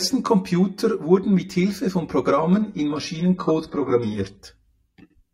ersten Computer wurden mit Hilfe von Programmen in Maschinencode programmiert.